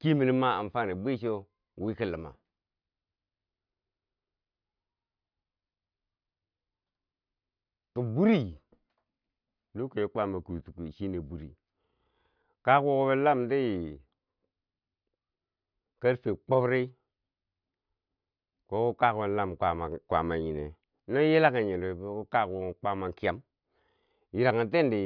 kemero ma amfani bwi cho wiki luma kiburi loko chiyo kwaama kwiuti kwiyeu shine bwiri kawbo bwolamti karfe kwob ri ko kwawo lam kwaama nyine noyi la ken nyori bwoki ka kwaama kyam, yiraken tendi